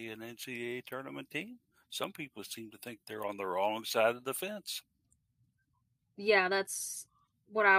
an NCAA tournament team? Some people seem to think they're on the wrong side of the fence. Yeah, that's what I